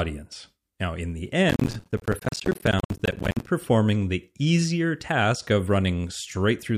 audience. Now, in the end, the professor found that when performing the easier task of running straight through